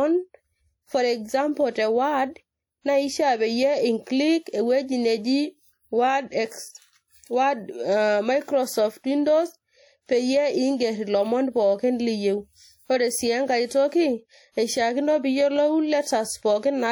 for example te word naa ishiaa peyie i click ewueji nei word , microsoft windows peyie inger ilomon pookin liyieu. ore sii enkae toki eishiaakino piyiolou letters pookin